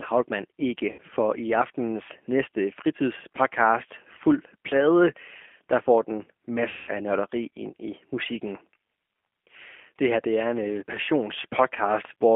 Hautmann ikke, for i aftenens næste fritidspodcast, Fuld Plade, der får den masser af nørderi ind i musikken. Det her det er en øh, passionspodcast, hvor